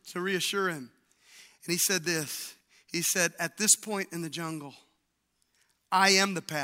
to reassure him. And he said this He said, At this point in the jungle, I am the